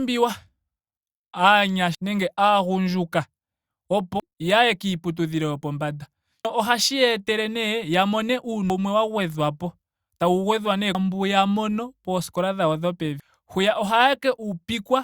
pumbiwa aanyasha nenge aagundjuka opo yaye kiiputudhilo yopombanda. ohashi ya etele nee ya mone uunongo wumwe wa gwedhwa po tawu gwedhwa nee kwaambu ya mono pooskola dhawo dhopevi. Hwiya ohaya ka upikwa.